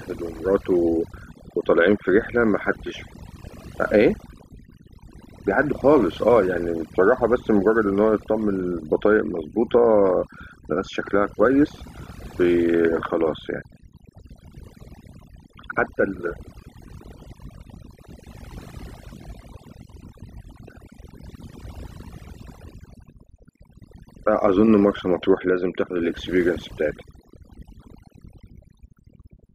ومراته وطالعين في رحله ما حدش ايه بيعدوا خالص اه يعني بصراحة بس مجرد ان هو يطمن إن البطايق مظبوطة الناس شكلها كويس بي- خلاص يعني حتى ال... آه، اظن مرسى مطروح لازم تاخد الاكسبيرينس بتاعتها